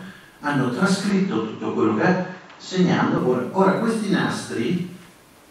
hanno trascritto tutto quello che è, segnando ora. Ora questi nastri